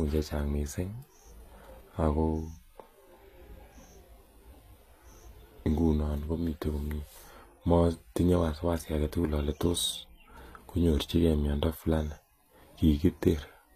chechang missing ako ngunon komiten komie motinye wasiwasi aketugul ole tos konyorchigee miondo fulani, kikiter